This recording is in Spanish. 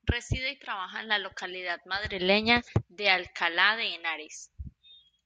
Reside y trabaja en la localidad madrileña de Alcalá de Henares.